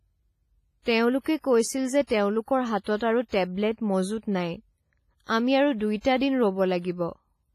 তেওঁলোকে কৈছিল যে তেওঁলোকৰ হাতত আৰু টেবলেট মজুত নাই। আমি আৰু দুইটা দিন ৰ'ব লাগিব।